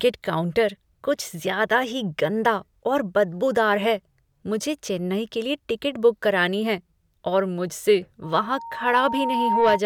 Counter कुछ ज़्यादा ही गंदा और बदबूदार है। मुझे चेन्नई के लिए टिकट बुक करानी है और मुझसे वहां खड़ा भी नहीं हुआ